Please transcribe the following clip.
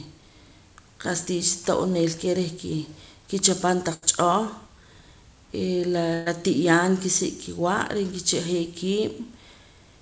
qa'sa tiicha to'oonel keh reh kii reh kichapam taq ch'oh eh la ti'yaan nkisik' kiwa' reh nkicha'jee kiim